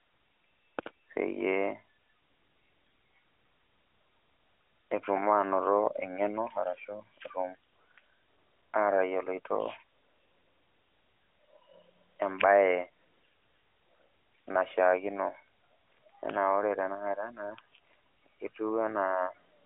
peyie etum aanoto eng'eno arashu etum atayioloito embaye naishaakino. Enaa ore tenakata ena, ketiu enaa